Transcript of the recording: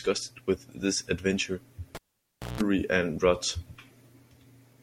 disgusted with this adventure tomfoolery and rot.